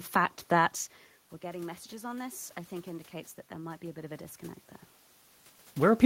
fact that we're getting messages on this, I think, indicates that there might be a bit of a disconnect there. Where are